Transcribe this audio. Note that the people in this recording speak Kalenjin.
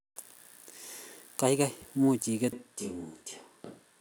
Gaigai, much igetyi Mutyo?